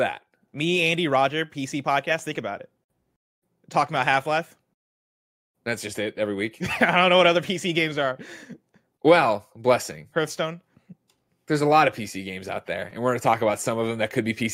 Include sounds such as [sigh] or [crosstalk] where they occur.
that. Me, Andy, Roger, PC podcast. Think about it. Talking about Half Life. That's just it every week. [laughs] I don't know what other PC games are. Well, blessing. Hearthstone there's a lot of PC games out there, and we're going to talk about some of them that could be PC